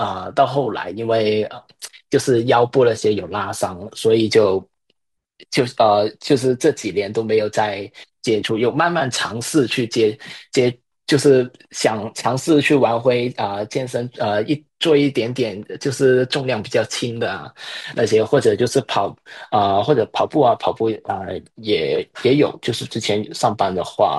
啊到后来，因为、呃、就是腰部那些有拉伤，所以就就呃就是这几年都没有再接触，有慢慢尝试去接接，就是想尝试去玩回啊、呃健身，呃一做一点点就是重量比较轻的啊，那些或者就是跑啊、或者跑步啊，跑步啊、也也有，就是之前上班的话，